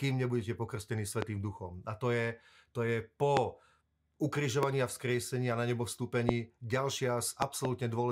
kým nebudete pokrstení Svetým duchom. A to je, to je po ukrižovania, vzkriesenia, na nebo vstúpení, ďalšia z absolútne